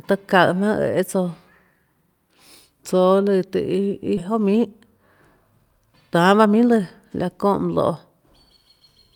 taã çaùhå jmaønâæê tsouã tsoå lùã tùhå iâ iâ iâ jouà minhà tanê bahâ minhà lùã çñhå mønã loê